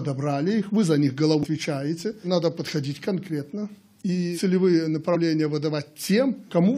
подобрали их, вы за них головой отвечаете. Надо подходить конкретно, и целевые направления выдавать тем, кому